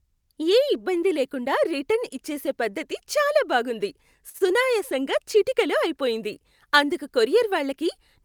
యే ఇబ్బంది లేకుండా రిటర్న్ ఇచ్చేసే పద్ధతి చాలా బావుంది. సునాయసంగా చిటికెలో అయిపోయింది. అందుకు కొరియర్ వాళ్ళకి